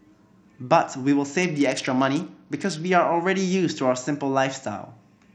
but we will save the extra money because we are already used to our simple lifestyle